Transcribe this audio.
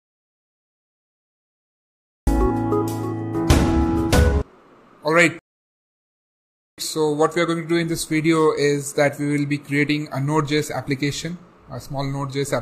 Alright, so what we are going to do in this video is that we will be creating a Node.js application a small Node.js